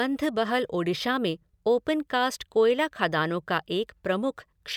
बंधबहल ओडिशा में open cast कोयला खदानों का एक प्रमुख